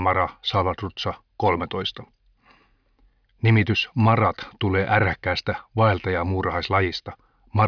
Mara Salvatrutsa 13. Nimitys marat tulee ärhäkkäästä vaeltajamuurahaislajista,